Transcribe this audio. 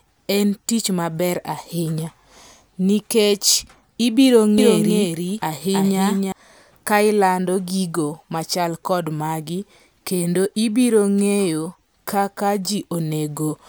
en tich maber ahinya nikech ibirongeri ahinya ka ilando gigo machal kod magi kendo ibiro nge'yo ka kaka ji onego